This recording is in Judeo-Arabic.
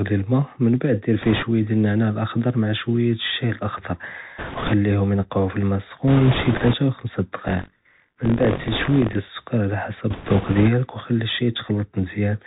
אלמָא, מִמבַּעְד דִיר פִיה שְׁוִיָה דִיאַל אלנענָאע אלאחְדַ'ר מע שְׁוִיָה דִּשַׁאי אלאחְדַ'ר וּחְלִיהוּם יִנְקְּעוּ פִּלמָא אֶלסְחוּן שִׁי תְּלָאתָה וּלָא חְמסָה דְּדְּקָאיֶקּ, מִמבַּעְד זִיד שְׁוִיָה דִיאַל אלסֻּכָּּר עלא חְסַאבּ אֶלדּוּקּ דִיאַלכּ וּחְלִי אלשַׁאי יִתְכְּלְט מְזִיַאן.